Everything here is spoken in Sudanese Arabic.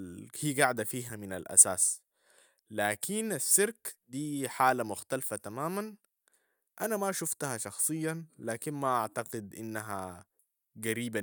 الهي قاعدة فيها من الأساس، لكن السيرك دي حالة مختلفة تماما أنا ما شفتها شخصيا، لكن ما أعتقد إنها قريبة